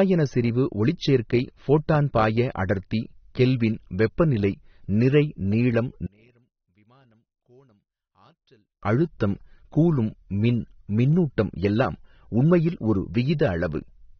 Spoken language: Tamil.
செறிவு ஒளிச்சேர்க்கை ஃபோட்டான் பாயஅடர்த்தி கெல்வின் வெப்பநிலை நிறை நீளம் நேரம் விமானம் கோணம் ஆற்றல் அழுத்தம் கூலும் மின் மின்னூட்டம் எல்லாம் உண்மையில் ஒரு விகித அளவு.